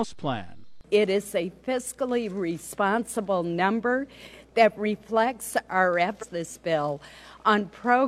plan. It is a fiscally responsible number that reflects our efforts this bill on